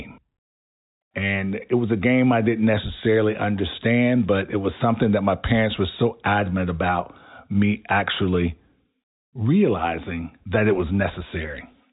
And it was a game I didn't necessarily understand, but it was something that my parents were so adamant about me actually realizing that it was necessary.